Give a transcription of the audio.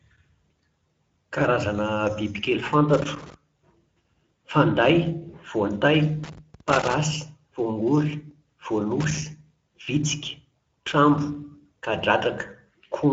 Karazana bibikely fantatro: fanday, voatay, parasy, voangory, voanosy, vitsika, trambo, kadradraka,